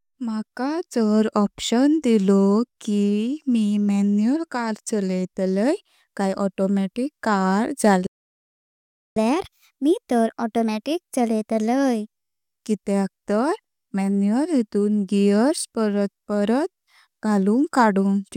माका जर ऑप्शन दिलो कि मि मॅन्युअल कार चलायतलय काय ऑटोमॅटिक कार जल्यार मि तार ऑटोमॅटिक चलायतलय, कित्याक तर मॅन्युअल हेटुन गियर्स परात परात घालुंक कडुंक